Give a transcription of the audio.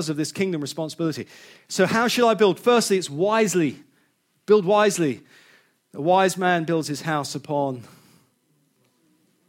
of this kingdom responsibility. So, how should I build? Firstly, it's wisely. Build wisely. A wise man builds his house upon